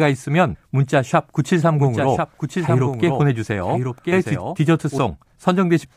있으면 문자 샵 9730으로 자유롭게 보내주세요. 오늘의 디, 저트송 선정되신